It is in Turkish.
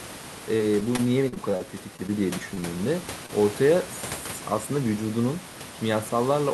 e, bu niye beni bu kadar tetikledi diye düşündüğünde ortaya s- aslında vücudunun kimyasallarla